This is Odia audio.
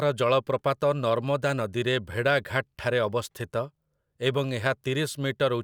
ଜଳପ୍ରପାତ ନର୍ମଦା ନଦୀରେ ଭେଡ଼ାଘାଟ୍ ଠାରେ ଅବସ୍ଥିତ ଏବଂ ଏହା ତିରିଶ ମିଟର